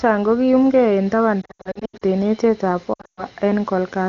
chechang kokiyumkee en tabantaab ayneet en eetyeet ab Howrah en Kolkata.